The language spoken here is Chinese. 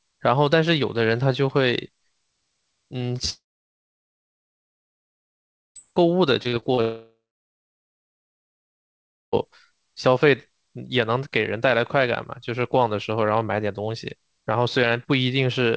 然后但是有的人他就会嗯喜购物的这个过后消费也能给人带来快感嘛，就是逛的时候然后买点东西，然后虽然不一定是